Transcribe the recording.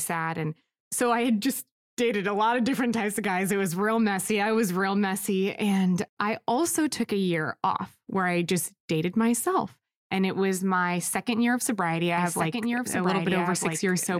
sad. And so I had just dated a lot of different types of guys. It was real messy. I was real messy. And I also took a year off where I just dated myself. And it was my second year of sobriety. I have like a little bit over six years sober